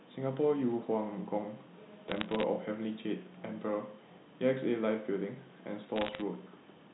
Singapore Yu Huang Gong Temple of Heavenly Jade Emperor A X A Life Building and Stores Road